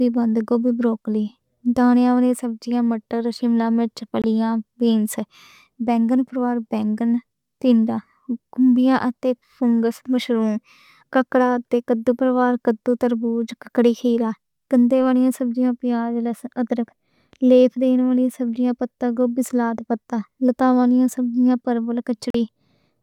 بند گوبی، بروکلی۔ دانے والی سبزیاں: مٹر، شملہ مرچ، بینگن، ٹنڈا۔ فنگس: مشروم، کھیرا اتے کدو۔ کدو، تربوز، ککڑی/خیرا، وانیاں سبزیاں: پیاز۔ ادرک، بینگن، ٹنڈا، وانیاں